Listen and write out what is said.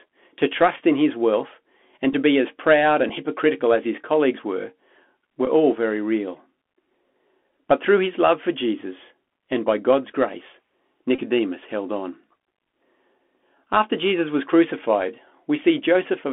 to trust in his wealth, and to be as proud and hypocritical as his colleagues were, were all very real. But through his love for Jesus, and by God's grace, Nicodemus held on. After Jesus was crucified, we see Joseph of